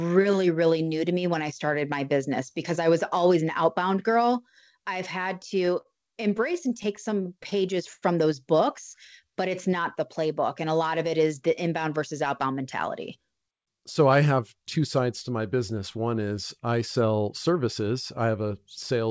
really, really new to me when I started my business because I was always an outbound girl. I've had to embrace and take some pages from those books, but it's not the playbook. And a lot of it is the inbound versus outbound mentality. So I have two sides to my business. One is I sell services, I have a sales